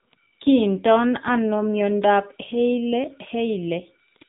Kiinton ano mnyandop Hailey Hailey?